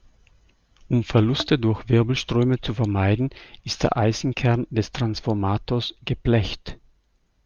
Um Verluste durch Wirbelströme zu vermeiden, ist der Eisenkern des Transformators geblecht.